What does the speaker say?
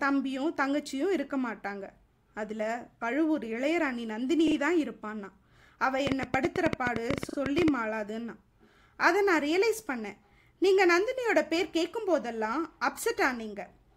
தம்பியும் தங்கச்சியும் இருக்க மாட்டாங்க அதில் பழுவூர் இளையராணி நந்தினி தான் இருப்பான்னா அவள் என்னை படுத்துகிற பாடு சொல்லி மாளாதுன்னா அதை நான் ரியலைஸ் பண்ணேன் நீங்கள் நந்தினியோட பேர் கேட்கும்போதெல்லாம் அப்செட் ஆனீங்க